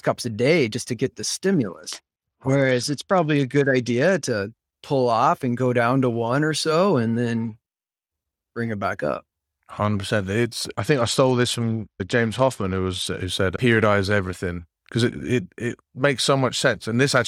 cups a day just to get the stimulus. Whereas it's probably a good idea to pull off and go down to one or so and then bring it back up. 100%. It's, I think I stole this from James Hoffman, who, was, who said, periodize everything, because it, it, it makes so much sense. And this